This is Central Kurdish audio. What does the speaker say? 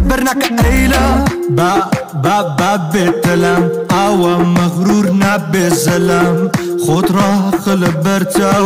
برناك ايلا با با با بتلم اوا مغرورنا زلم خود را خلب برتاو